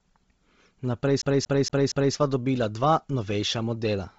Na preizkus sva dobila dva novejša modela.